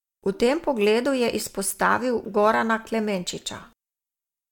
V tem pogledu je izpostavil Gorana Klemenčiča.